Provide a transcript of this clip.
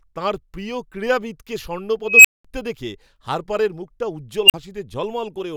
তাঁর প্রিয় ক্রীড়াবিদকে স্বর্ণপদক জিততে দেখে হার্পারের মুখটা উজ্জ্বল হাসিতে ঝলমল করে